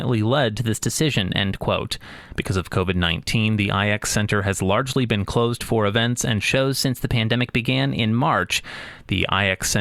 led to this decision, end quote. Because of COVID 19, the IX Center has largely been closed for events and shows since the pandemic began in March. March. The IX